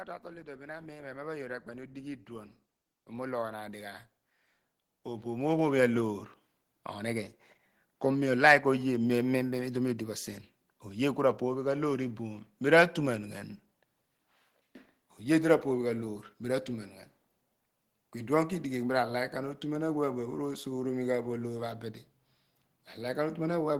tie atol idum bin amiin mo ehma pho ayoor rkpeni odighi iduon mo mi uloghonaan dighi aagh ku mi u/like oye mi mi mi iduon mi odi bo sien ku oye ku rapoophe ghan loor mi ra atu man ghan oye lo rapoophe ghan loor mi ra/atu man ghan ku iduon ku idighi ku mo ra like ghan otuman awe di osoromo loor abidi mi ra like ghan otuman awe pho